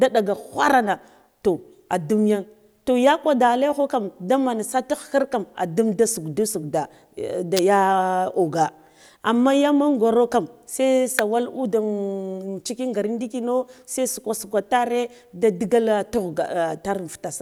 nɗiga ghwamma toh adum yan to yakuwa da a lekho kam daman satigh ghikir ɗ kam adum da sukdu sukda ya oga amma ya mangoro kam se sawa ude cikin gari ndikino se suko suko tare da digalla tughga tare futa sar